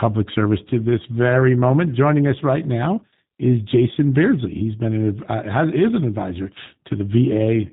public service to this very moment. Joining us right now is Jason Beardsley. He's been an uh, has is an advisor to the VA,